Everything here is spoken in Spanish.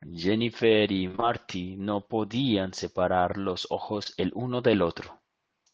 Jennifer y Marty no podían separar los ojos el uno del otro.